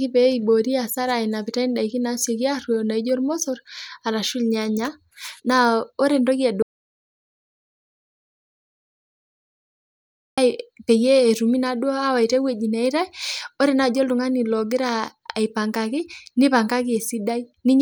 pee eiboori asara enapitai indaki nasioki aaroyo naijo imosorr arashu ilnyanya, naa ore entoki edukuya, peyie etumi naduo awata eweji neatae, ore naji oltungani logira apiangaki, neipangaki esidai,